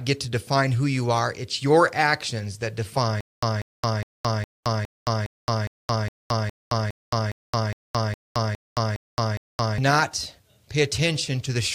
get to define who you are, it's your actions that define not pay attention to the